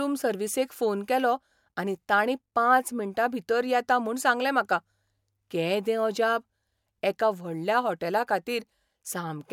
Room सर्विसेक phone केलो आनी तांणी पांच मिनटां भितर येतां म्हूण सांगलें म्हाका. केदें अजाप! एका व्हडल्या होटॅलाखातीर सामकेंच